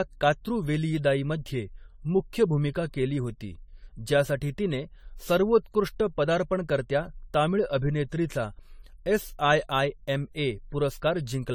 कात्रु वेलीयिदाईमध्ये मुख्य भूमिका केली होती, ज्यासाठी तिने सर्वोत्कृष्ट पदार्पणकर्त्या तामिळ अभिनेत्रीचा एस.आय.आय.एम.ए. पुरस्कार जिंकला.